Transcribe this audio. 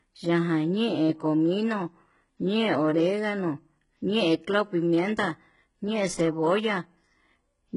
naján ñi'i comino ñi'i oregano ñe clavo pimienta ñi cebolla